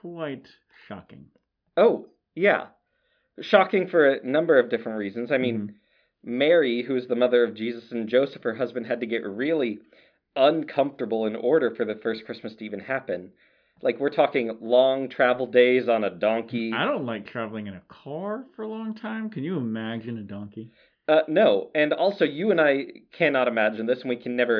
quite shocking. Oh yeah, shocking for a number of different reasons. I mean, mm-hmm. Mary, who is the mother of Jesus and Joseph, her husband, had to get really uncomfortable in order for the first Christmas to even happen. Like we're talking long travel days on a donkey. I don't like traveling in a car for a long time. Can you imagine a donkey? Uh, no, and also you and I cannot imagine this, and we can never